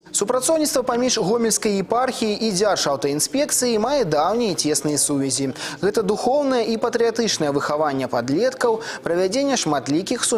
супрацоўніцтва паміж гомельскай епархіі і дзяржаўтаінспекцыі мае даўнія цесныя сувязі гэта духоўнае і патрыятычнае выхаванне падлеткаў правядзенне шматлікіх